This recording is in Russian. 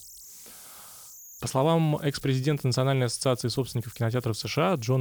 По словам экс-президента Национальной ассоциации собственников кинотеатров США